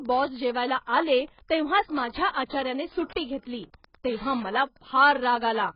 Boss जेवायला आले तेव्हाच माझ्या आचाऱ्याने सुट्टी घेतली तेव्हा मला फार राग आला.